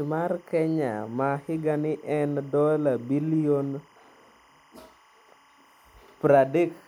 mar Kenya ma higani en dola bilion 30.3.